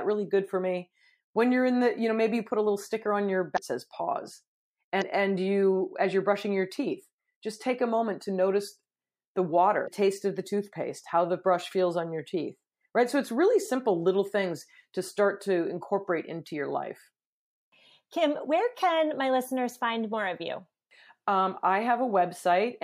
really good for me when you're in the you know maybe you put a little sticker on your that says pause and and you as you're brushing your teeth just take a moment to notice the water taste of the toothpaste how the brush feels on your teeth right so it's really simple little things to start to incorporate into your life kim where can my listeners find more of you um, i have a website